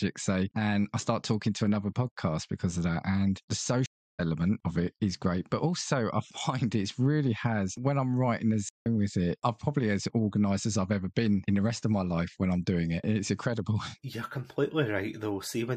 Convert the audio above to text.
say, and I start talking to another podcast because of that, and the social element of it is great, but also so I find it really has, when I'm right in the zone with it, I'm probably as organized as I've ever been in the rest of my life when I'm doing it. It's incredible. You're completely right, though. See, when